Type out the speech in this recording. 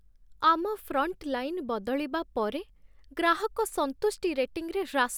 ଆମ ଫ୍ରଣ୍ଟଲାଇନ୍ ବଦଳିବା ପରେ ଗ୍ରାହକ ସନ୍ତୁଷ୍ଟି ରେଟିଂରେ ହ୍ରାସ